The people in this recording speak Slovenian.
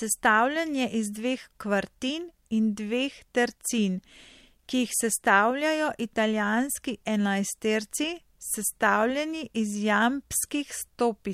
Sestavljen je iz dveh kvartin in dveh tercin, ki jih sestavljajo italijanski enajsterci, sestavljeni iz jambskih stopic.